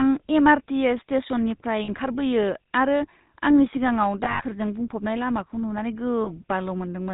MRTS. स्टेशननिफ्राय ओंखारबोयो आरो आंनि सिगाङाव दाखोरजों बुंफबनाय लामाखौ नुनानै गोबाल' मोन्दोंमोन।